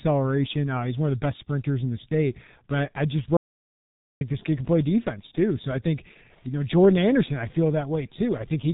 acceleration. Uh, he's one of the best sprinters in the state. But I just wrote think this kid can play defense too. So I think, you know, Jordan Anderson, I feel that way too. I think he